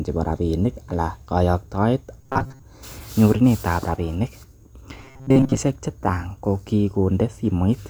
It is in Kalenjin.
chebo rabinik anan koyoktoet ak nyorunet ab rabinik, benkishek che chang kokigonde simoit